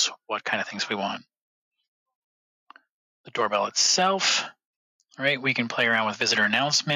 what kind of things we want. The doorbell itself, right? We can play around with visitor announcement.